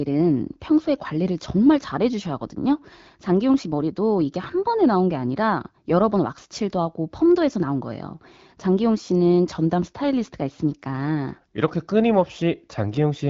스타일은 평소에 관리를 정말 잘해주셔야 하거든요. 장기용 씨 머리도 이게 한 번에 나온 게 아니라 여러 번 왁스칠도 하고 펌도 해서 나온 거예요. 장기용 씨는 전담 스타일리스트가 있으니까. 이렇게 끊임없이 장기용 씨